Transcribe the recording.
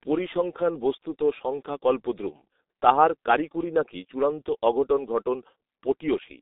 পরিসংখ্যান বস্তুত সংখ্যাকল্পদ্রুম। তাহার কারিকুরি নাকি চূড়ান্ত অঘটন ঘটন পটীয়সী